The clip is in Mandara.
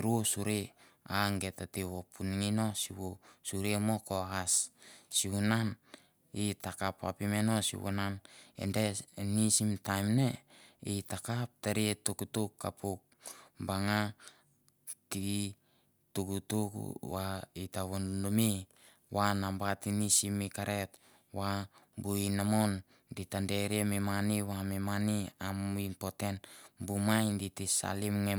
viru suri a gei tete vo punge no sivo suri mo ka as, sivunan i takap apim ngan no sivunan e des ni sim taim ne i takap tere tuktuk kapuk banga ki tuktuk va i ta vododome va na bat ni sim kerot va bu inamon di ta derie mi mani va mi mani a mo important bu mai di te salim nge